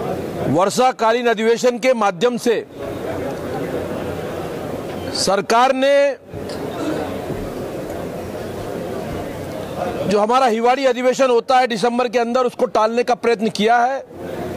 वर्षाकालीन अधिवेशन के माध्यम से सरकार ने जो हमारा हिवाड़ी अधिवेशन होता है दिसंबर के अंदर उसको टालने का प्रयत्न किया है